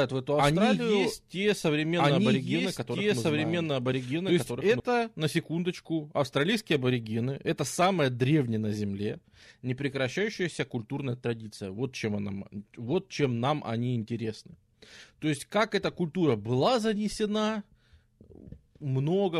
в эту Австралию, они есть те современные аборигены, которых мы знаем. То есть это, на секундочку, австралийские аборигены, это самая древняя на Земле непрекращающаяся культурная традиция. Вот чем, она, вот чем нам они интересны. То есть как эта культура была занесена много-много